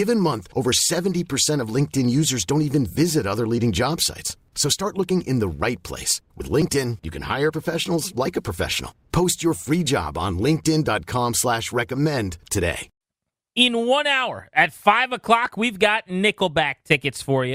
given month, over 70% of LinkedIn users don't even visit other leading job sites. So start looking in the right place. With LinkedIn, you can hire professionals like a professional. Post your free job on linkedin.com slash recommend today. In one hour at 5 o'clock, we've got Nickelback tickets for you